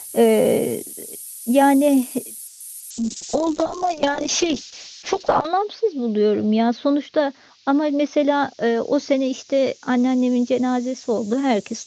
Ee, yani oldu ama yani şey çok anlamsız buluyorum ya. Sonuçta ama mesela e, o sene işte anneannemin cenazesi oldu. Herkes